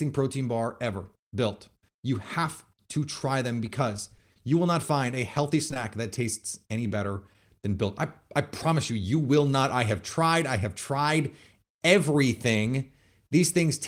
protein bar ever built. You have to try them because you will not find a healthy snack that tastes any better than built. I, I promise you, you will not. I have tried, I have tried everything. These things